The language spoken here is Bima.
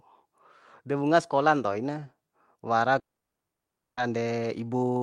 de wungas skola ntoi na wara ngaran de ibu